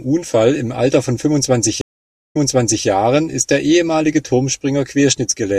Unfall im Alter von fünfundzwanzig Jahren ist der ehemalige Turmspringer querschnittsgelähmt.